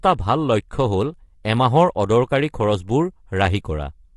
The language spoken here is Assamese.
এটা ভাল লক্ষ্য হ’ল এমাহৰ অদৰকাৰী খৰচবোৰ ৰাহি কৰা।